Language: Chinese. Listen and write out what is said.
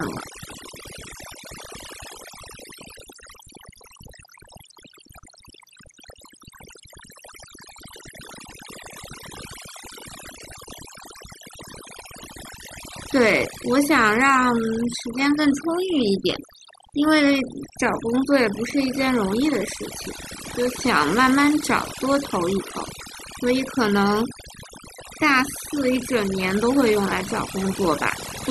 了。对，我想让时间更充裕一点，因为找工作也不是一件容易的事情，就想慢慢找，多投一投，所以可能大四一整年都会用来找工作吧，做